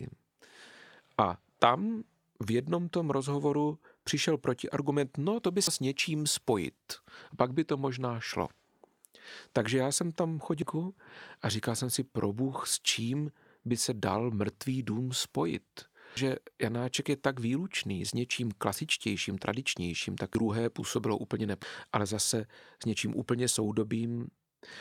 A tam v jednom tom rozhovoru přišel protiargument, no to by se s něčím spojit. Pak by to možná šlo. Takže já jsem tam chodil trávníku a říkal jsem si, probůh, s čím by se dal mrtvý dům spojit? Protože Janáček je tak výlučný s něčím klasičtějším, tradičnějším, tak druhé působilo úplně ale zase s něčím úplně soudobým